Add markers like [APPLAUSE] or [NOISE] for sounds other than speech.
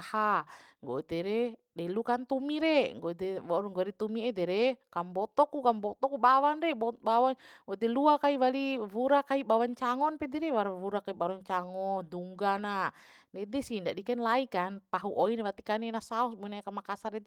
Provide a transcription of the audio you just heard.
saha nggo ede re delu kan ntumi re nggo ede waur nggori tumi ede re kamboto ku kamboto ku bawan re [HESITATION] bawa go ede lua kai wali wura kai bawa ncangon pede re wara bura kai bawa ncango dungga na nede sih ndadi kain lai kan pahu oi wati kani na saos bune ka makasar re